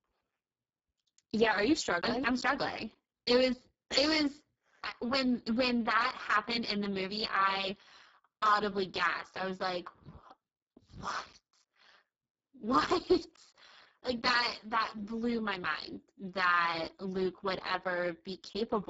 Yeah, are you struggling? I'm, I'm struggling. It was it was when when that happened in the movie, I audibly gasped. I was like, "What? What?" like that that blew my mind that Luke would ever be capable